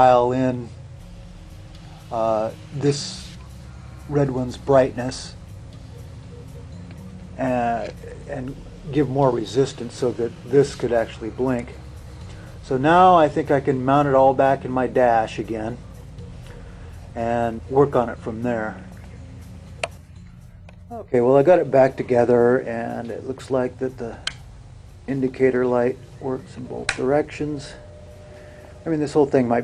dial in uh, this red one's brightness and, uh, and give more resistance so that this could actually blink. So now I think I can mount it all back in my dash again and work on it from there. Okay, well I got it back together and it looks like that the indicator light works in both directions. I mean, this whole thing might